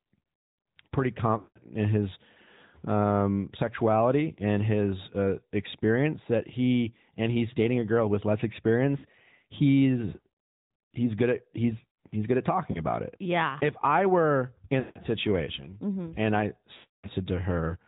pretty confident in his um, sexuality and his uh, experience, that he and he's dating a girl with less experience, he's he's good at he's he's good at talking about it. Yeah. If I were in that situation mm-hmm. and I suggested to her,